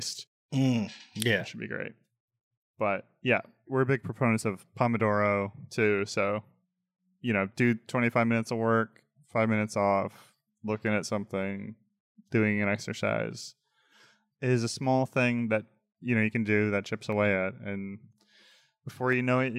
least. Mm, yeah. That should be great. But yeah, we're big proponents of Pomodoro too. So, you know, do 25 minutes of work, five minutes off, looking at something, doing an exercise it is a small thing that, you know, you can do that chips away at. And before you know it, you're